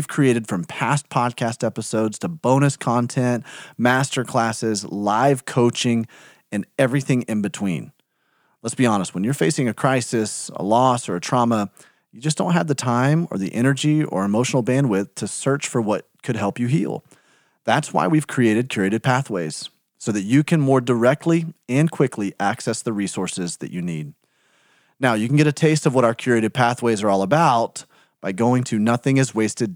created from past podcast episodes to bonus content, master classes, live coaching, and everything in between. Let's be honest, when you're facing a crisis, a loss, or a trauma, you just don't have the time or the energy or emotional bandwidth to search for what could help you heal. That's why we've created curated pathways so that you can more directly and quickly access the resources that you need. Now, you can get a taste of what our curated pathways are all about by going to nothingiswasted.com